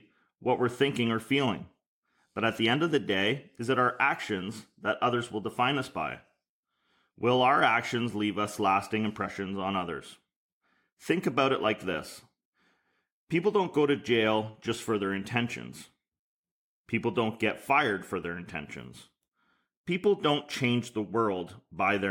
what we're thinking or feeling. But at the end of the day, is it our actions that others will define us by? Will our actions leave us lasting impressions on others? Think about it like this People don't go to jail just for their intentions. People don't get fired for their intentions. People don't change the world by their